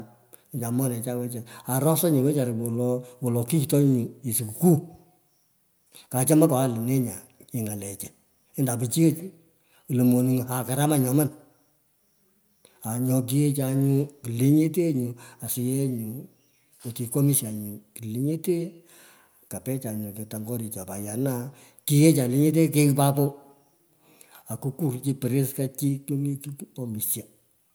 Olenchan monechun arosa nyu wechara wolo, wolo kighto nyu sukukuu. Kachamkwa yee lenee nyaa nyalechi andan pichiyech kolo oningo aai karamach nyoman. Aaai kinyo kigheicha yee nyu klenyete asiyech ye nyuu otino koomishecha nyu lenyetekapecha nyo ketang koricho pat yanaa kighecha lenyete kigh papo aku kukur chipat pororis ko chi kumi pich kwomisyo.